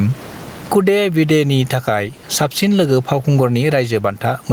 'कूडेविडे'नि थाखाय साबसिन लोगो फावखुंगुरनि रायजो बान्था